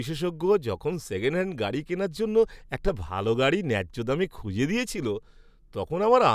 বিশেষজ্ঞ যখন সেকেন্ডহ্যান্ড গাড়ি কেনার জন্য একটা ভাল গাড়ি ন্যায্য দামে খুঁজে দিয়েছিল তখন আমার